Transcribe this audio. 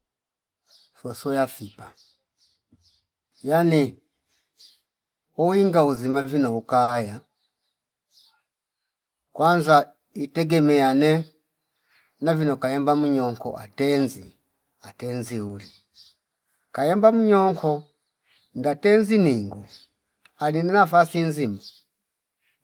soso yafipa yani uwinga uzima vina ukaya kwanza itegemeane navino kayemba munyoko atenzi atenzi uli kayemba munyonko ngatenzi ningo alini nafasi inzima